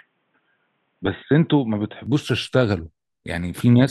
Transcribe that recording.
بس انتوا ما بتحبوش تشتغلوا يعني في ناس